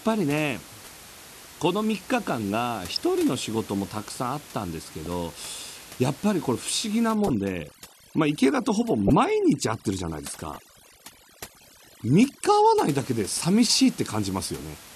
ぱりね、この3日間が一人の仕事もたくさんあったんですけど、やっぱりこれ不思議なもんで、まあ池田とほぼ毎日会ってるじゃないですか。3日会わないだけで寂しいって感じますよね。